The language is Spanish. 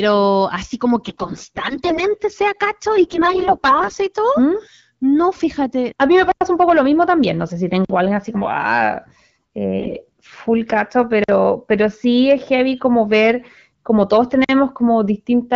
Pero así como que constantemente sea cacho y que nadie lo pase y todo, ¿Mm? no, fíjate. A mí me pasa un poco lo mismo también, no sé si tengo alguien así como, ah, eh, full cacho, pero, pero sí es heavy como ver como todos tenemos como distintas